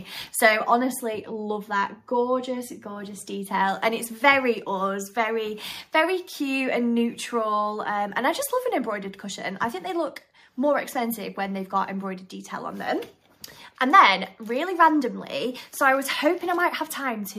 So honestly, love that. Gorgeous, gorgeous detail. And it's very us, very, very cute and neutral. Um, and I just love an embroidered cushion. I think they look more expensive when they've got embroidered detail on them. And then really randomly, so I was hoping I might have time